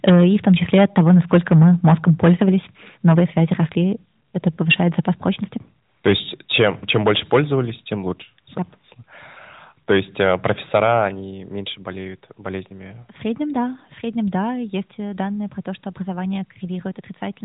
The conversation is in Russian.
и в том числе от того, насколько мы мозгом пользовались. Новые связи росли, это повышает запас прочности. То есть чем, чем больше пользовались, тем лучше, соответственно. Да. То есть э, профессора, они меньше болеют болезнями? В среднем, да. В среднем, да. Есть э, данные про то, что образование коррелирует отрицательно